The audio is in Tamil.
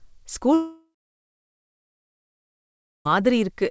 ஸ்கூல் மாதிரி இருக்கு.